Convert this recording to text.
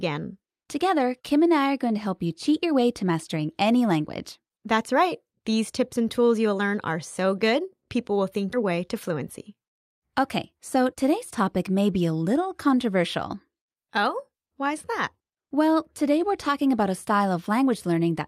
again. Together, Kim and I are going to help you cheat your way to mastering any language. That's right. These tips and tools you'll learn are so good, people will think your way to fluency. Okay, so today's topic may be a little controversial. Oh, why is that? Well, today we're talking about a style of language learning that